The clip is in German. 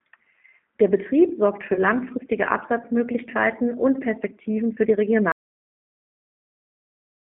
Der Betrieb sorgt für langfristige Absatzmöglichkeiten und Perspektiven für die regionale